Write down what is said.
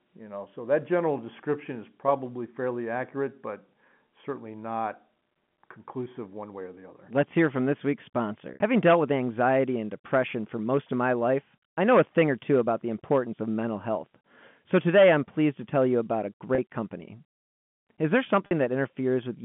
you know. So that general description is probably fairly accurate, but certainly not conclusive one way or the other. Let's hear from this week's sponsor. Having dealt with anxiety and depression for most of my life, I know a thing or two about the importance of mental health. So today I'm pleased to tell you about a great company. Is there something that interferes with